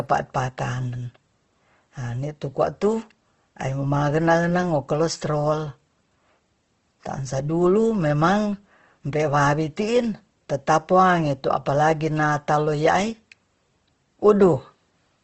kepa-paakan anitu kwatu aing mangenenang-ngenang wo kolestrol taansa dulu memang mpe wawi tiin tetap wange tu apalagi natal loyaai uduh